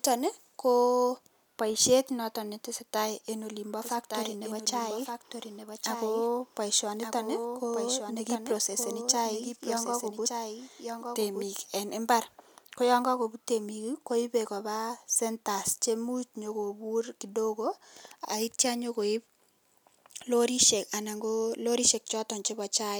ko baishet noton netesetai en factori noton Nebo chaik ako baishoniton ko nekiproseseni chaik yangakobut temik en imbar AK yangakobut temik kobute Koba centers cheimuch konyokobur kidogo aitya konyo lorishek anan ko lorishek choton chebo chaik